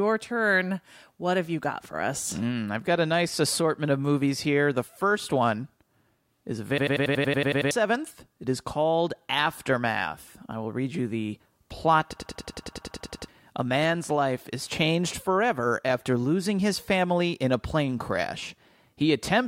your turn. What have you got for us? Mm, I've got a nice assortment of movies here. The first one is available 7th. It is called Aftermath. I will read you the plot A man's life is changed forever after losing his family in a plane crash. He attempts